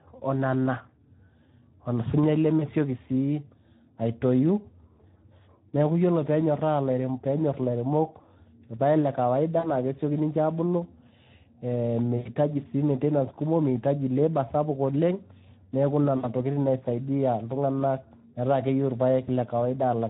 onana osunyai lemesieki sii aitoyu neaku ore peenyora lairemok peenyor ilairemok irpaek le kawaida nakesieki ninche abulu ee meitaji sii maintenance sapuk meitaji sii labour sapuk oleng neaku nona tokitin nai saidia iltunganak na keyieu irpaeka le kawaida alang